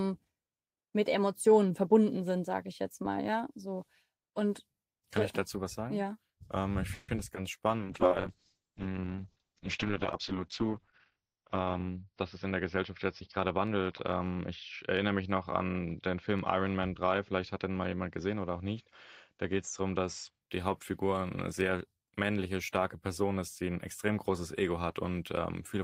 mit Emotionen verbunden sind, sage ich jetzt mal, ja, so. Und kann ich dazu was sagen? Ja. Ähm, ich finde es ganz spannend, weil mh, hm, ich stimme dir da absolut zu, ähm, dass es in der Gesellschaft jetzt sich gerade wandelt. Ähm, ich erinnere mich noch an den Film Iron Man 3, vielleicht hat den mal jemand gesehen oder auch nicht. Da geht es darum, dass die Hauptfigur eine sehr männliche, starke Person ist, die ein extrem großes Ego hat und ähm, viele